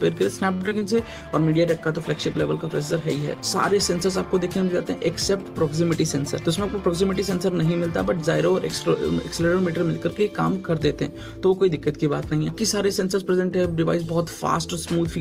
compare करें Snapdragon से और मीडिया टेक का तो फ्लैगशिप लेवल का प्रोसेसर है ही है सारे सेंसर्स आपको देखने मिल जाते हैं एक्सेप्ट प्रोक्सिमिटी सेंसर तो इसमें आपको प्रोक्सिमिटी सेंसर नहीं मिलता बट जायरो और एक्सलेरोमीटर मिलकर के काम कर देते हैं तो कोई दिक्कत की बात नहीं है कि सारे सेंसर प्रेजेंट है डिवाइस बहुत फास्ट और स्मूथ